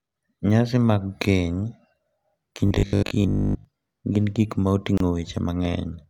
Nyasi mag keny kinde ka kinde gin gik ma oting'o weche mang'eny ,